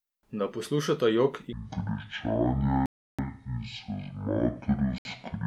Da poslušata jok in kričanje in se z materjo